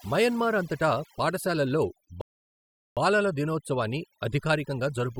Myanmar అంతటా పాఠశాలల్లో బాలల దినోత్సవాన్ని అధికారికంగా